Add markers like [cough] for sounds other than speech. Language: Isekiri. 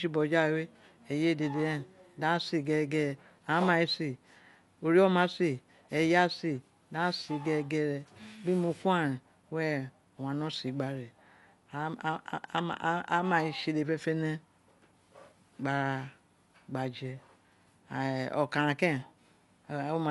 tsi boto ja we eye dede ren daghan tse gere aghan mai se ori oma se, eya se aghan se aghan se ghere ghere bin mo ko aghan ren were owun aghan no se gba re [hesitation] aghaa mai mai tse fenefene gba je oko aghan keren o ma